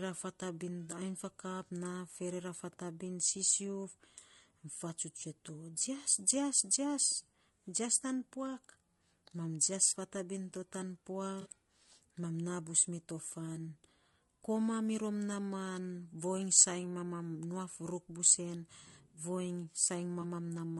fatabin, ainy fakat na ferera fatabin na sisiuf. Fatsuts te tsue to jias, jias. jias, jias tan puak mam jias fatabin to tan puak, mam naa bus mito fan, koma mirom naaman voiny sainy mamam nuaf ruk busem voiny sainy mama naaman,